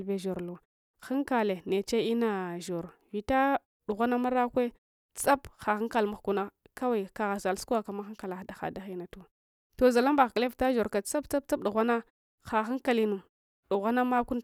bew shoruluw hankale neche ina shor vlta duguwana marakwe tsap haghankal mahguna kawai kagha zau sukwaghama hankallah haɗa ghinatu toh’ zalamɗagh guleng vita shorka tsap tsap tsap dughuwana haghankalin dughwana makuntsuguur